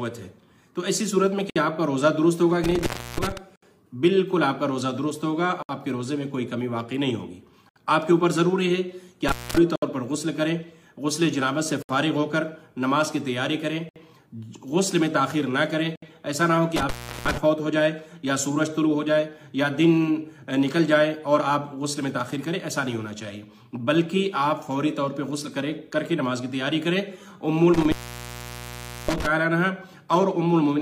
ضرورت ہے تو ایسی صورت میں کہ آپ کا روزہ درست ہوگا کہ بالکل آپ کا روزہ درست ہوگا آپ کے روزے میں کوئی کمی واقع نہیں ہوگی آپ کے اوپر ضروری ہے کہ فوری طور پر غسل کریں غسل جنابت سے فارغ ہو کر نماز کی تیاری کریں غسل میں تاخیر نہ کرے ایسا نہ ہو کہ فوت ہو جائے یا سورج طلوع ہو جائے یا دن نکل جائے اور آپ غسل میں تاخیر کریں ایسا نہیں ہونا چاہیے بلکہ آپ فوری طور پہ غسل کرے کر کے نماز کی تیاری کریں ام تعالیٰ عنہ اور ام المومنین